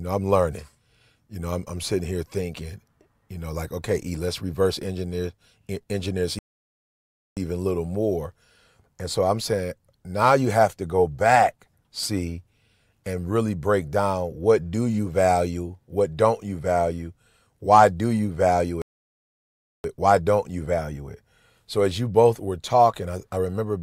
know, I'm learning you know, I'm, I'm sitting here thinking, you know, like, okay, E, let's reverse engineer engineers even a little more. And so I'm saying now you have to go back, see, and really break down what do you value, what don't you value, why do you value it, why don't you value it. So as you both were talking, I, I remember